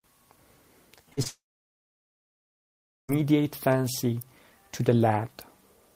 He immediate fancy to the lad.